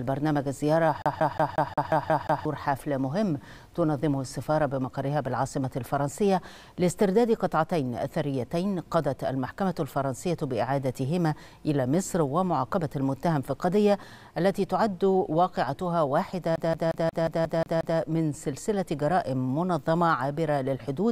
برنامج الزيارة حضور حفل مهم تنظمه السفارة بمقرها بالعاصمة الفرنسية لاسترداد قطعتين أثريتين قضت المحكمة الفرنسية بإعادتهما إلى مصر ومعاقبة المتهم في القضية التي تعد واقعتها واحدة من سلسلة جرائم منظمة عابرة للحدود